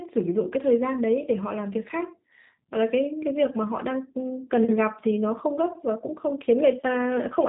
biết sử dụng cái thời gian đấy để họ làm việc khác hoặc là cái cái việc mà họ đang cần gặp thì nó không gấp và cũng không khiến người ta không